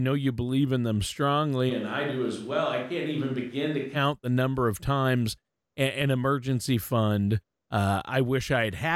know you believe in them strongly, and I do as well. I can't even begin to count the number of times a- an emergency fund. Uh, I wish I had had